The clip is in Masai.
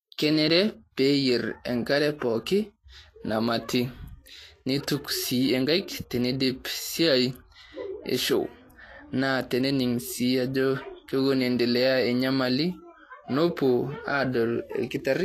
Kenyeere pee eiyeer enkaree pooki namaati. Neetuk si ankaiik tenediip siai eshoo. Naa tenening' si ajo kewuon aendelea nyamali nepoo adool illnkitaari